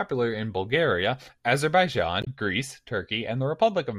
popular in Bulgaria, Azerbaijan, Greece, Turkey and the Republic of